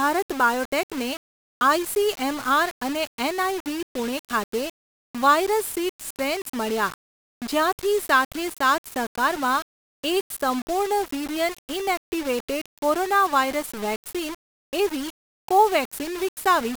ભારત બાયોટેકને આઈસીએમઆર અને એનઆઈવી પૂણે ખાતે વાયરસ સીડ સ્ટ્રેન્સ મળ્યા, જ્યાંથી સાથે સાથસહકારમાં એક સંપૂર્ણ virion inactivated corona virus vaccine એવી કોવેક્સિન વિકસાવી